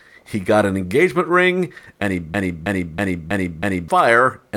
he got an engagement ring and he fire